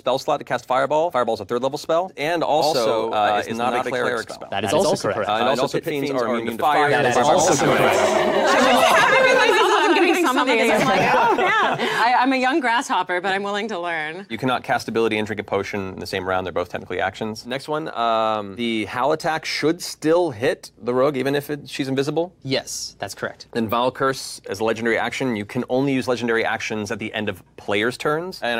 spell slot to cast Fireball. Fireball's a third level spell, and also uh, is not a cleric spell. That is also correct. Uh, and also, pit fiends are immune to fire. That so is also correct. No I'm just happy with myself that I'm getting some of these. I'm like, oh yeah, I, am a young grasshopper, but I'm willing to learn. You cannot cast ability and drink a potion in the same round. They're both technically actions. Next one, um, the howl attack should still hit the rogue even if it, she's invisible. Yes, that's correct. Then vile curse as a legendary action. You can only use legendary actions at the end of play player's turns, and